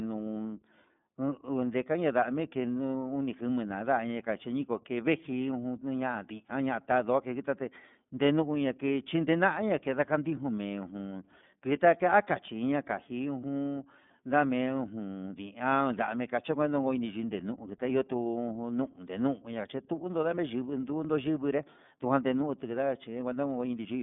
nun u uun ndekaña ndame'e kenun ndejunmen yane kacheniko okevejin unña ndinga añatadote jitate ndeñuna ne'e kichenda ñaje katandijo me'e ujun kita nkia kachí ña'a kajin jun ndamen ujun ndian ndame'e ndekachengua jun ndakechingua me'e nunke teyo tú, nuu ndenuya chetuyu ndemenchu ndedundu chimenré nduande nuu timinra ché tinguanduu indiñya